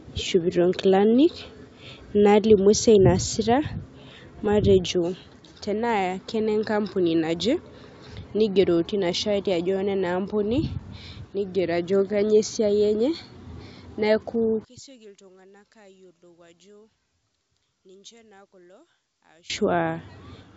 nkilani naalimu esiai naasita matejo tenaa kenenkampuni naje nigero tina shati ajo enena ampuni nigero ajo kainyoo esiai enye neeku kesioki neeku kesioki iltunganak ayiolou ajo ninche kulo ashu kainyoo